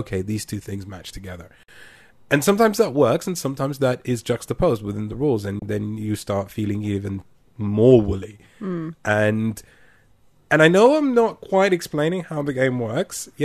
okay these two things match together and sometimes that works and sometimes that is juxtaposed within the rules and then you start feeling even more woolly. Mm. And and I know I'm not quite explaining how the game works